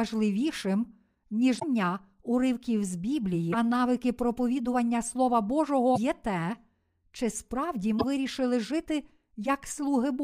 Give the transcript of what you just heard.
важливішим, ніж знання уривків з Біблії та навики проповідування Слова Божого є те, чи справді ми вирішили жити як слуги